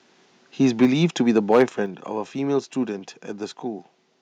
he is believed to be the boyfriend of A female student at the school